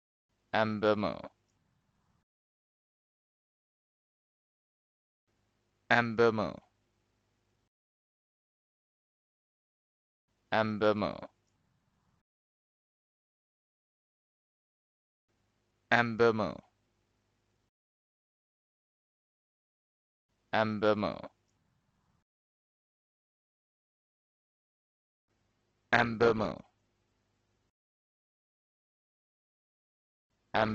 Emblemo. mo. Emblemo. mo. Ambermo.